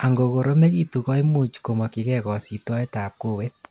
angokoromegitun koimuch komokyigei kosibtoet ab kowet